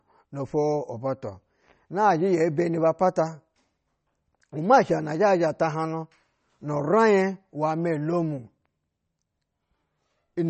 nofwo u butu. Nazhɛ ye beni apata umagha na zhɛ zha tahanu no mo.